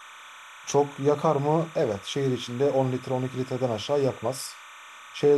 Çok yakar mı? Evet. Şehir içinde 10 litre 12 litreden aşağı yakmaz. Şehirler